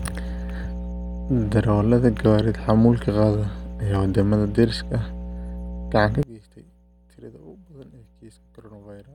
Darawalada gawaarida xamuulka qaada aya wadamada deriska ah gacan kageysta tirada ugubadan ee kiisaska coronaviru